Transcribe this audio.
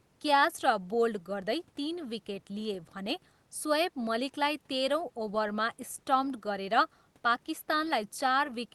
catch र bowled गर्दै तिन विकेट लिए भने सोएब मलिकलाई तेह्रौँ ओभरमा स्टम्प्ड गरेर पाकिस्तानलाई चार